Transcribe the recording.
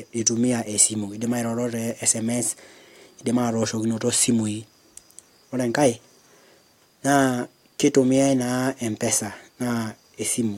eitumiya esimu, eidim airoro te sms eidim atooshokinoto esimui, ore enkae naa keitumiyai naa mpesa naa esimu